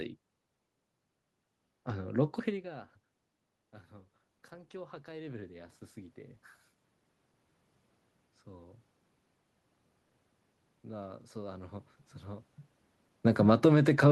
い。あの、6個入りが、あの、環境破壊レベルで安すぎて、そう。な、そう、あの、その、なんかまとめて買